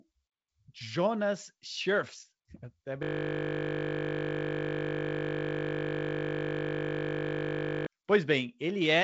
Jonas Scherfs. Até Pois bem, ele é